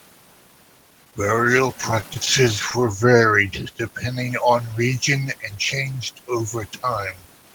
Burial practices were varied, depending on region and changed over time.